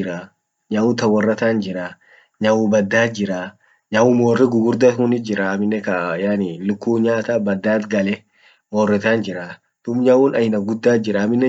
jiraa. nyau ta worrat tant jiraa. nyau baddat jiraa nyau morre gugurda tunit jiraa amine kaa yani lukku nyata baddat gale morre tant jiraa. duub nyaun aina guddat jiraa aminen